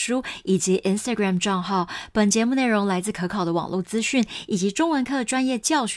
书以及 Instagram 账号。本节目内容来自可考的网络资讯以及中文课专业教学